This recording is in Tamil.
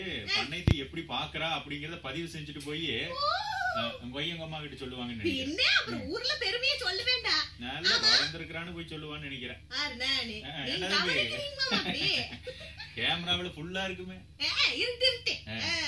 பண்ணைத்தை எப்படி பாக்குறா அப்படிங்கறத பதிவு செஞ்சுட்டு போயி அம்மா கிட்ட சொல்லுவாங்கன்னு ஊர்ல போய் சொல்லுவான்னு நினைக்கிறேன் கேமராவில ஃபுல்லா இருக்குமே